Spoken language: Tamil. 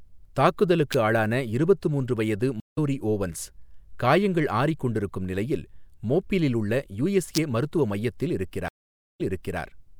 தாக்குதலுக்கு ஆளான இருபத்து மூன்று வயது மல்லோரி ஓவன்ஸ், காயங்கள் ஆறிக்கொண்டிருக்கும் நிலையில் மோபிலிலுள்ள யூஎஸ்ஏ மருத்துவ மையத்தில் இருக்கிறார்.